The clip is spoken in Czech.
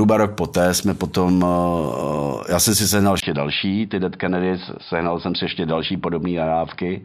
rok poté jsme potom, eh, eh, já jsem si sehnal ještě další, ty Dead Kennedy sehnal jsem si ještě další podobné nahrávky.